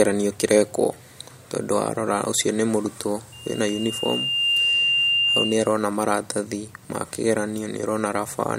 kĩrekwo, tondũ warora ũcio nĩ mũrutwo wĩna uniform hau nĩũrona maratathi makĩgeranio, nĩũrona raba,